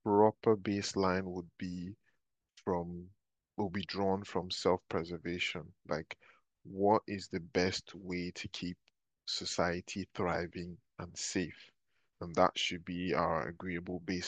proper baseline would be from will be drawn from self-preservation. Like, what is the best way to keep society thriving and safe? And that should be our agreeable